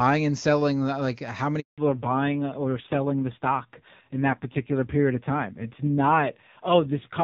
buying and selling uh, like how many people are buying or selling the stock in that particular period of time it's not oh this co-